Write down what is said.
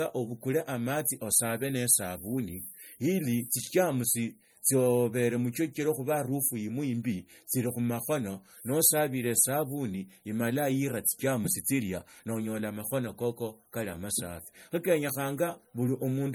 obukule amatsi osaha neesabuni ili, tsigerms tsiabero muchoo chilo kube harufu imo mbi tsili khumakhono, naasabile sabuni imala llia tsigerms tsilia, noonyola amakhano koko kali amasafi. Khu kenyakhanga buli omundu